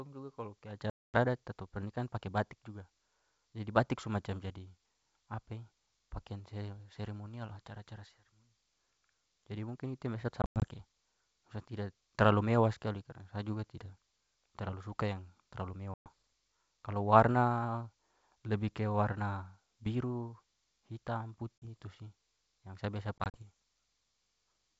tong juga kalau ke acara-acara adat atau pernikahan pakai batik juga. Jadi batik semacam jadi pakaian seremonial- acara-acara seremonial. Jadi mungkin itu yang sa pakai. Sa tidak terlalu mewah sekali karena sa juga tidak terlalu suka yang terlalu mewah. Kalau warna lebih ke warna biru, hitam, putih, itu sih yang sa biasa pakai.